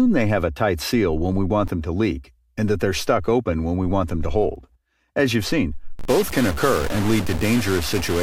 they have a tight seal when we want them to leak and that they're stuck open when we want them to hold. As you've seen, both can occur and lead to dangerous